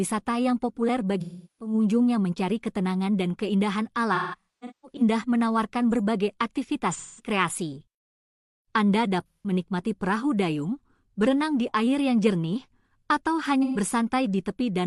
wisata yang populer bagi pengunjung yang mencari ketenangan dan keindahan alam. Danau Indah menawarkan berbagai aktivitas rekreasi. Anda dapat menikmati perahu dayung, berenang di air yang jernih, atau hanya bersantai di tepi